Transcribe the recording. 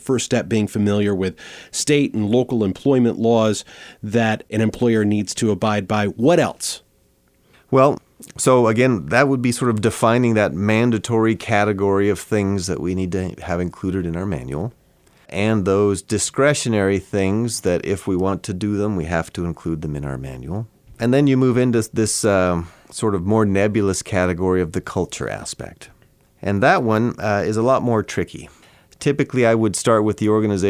first step being familiar with state and local employment laws that an employer needs to abide by. What else? Well, so again, that would be sort of defining that mandatory category of things that we need to have included in our manual and those discretionary things that if we want to do them, we have to include them in our manual. And then you move into this um, sort of more nebulous category of the culture aspect. And that one uh, is a lot more tricky. Typically, I would start with the organization